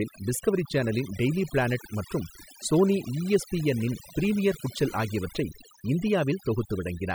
Discovery சேனலின் Daily Planet மற்றும் Sony ESPN இன் பிரீமியர் ஃபுட்சல் ஆகியவற்றை இந்தியாவில் தொகுத்து வழங்கினார்.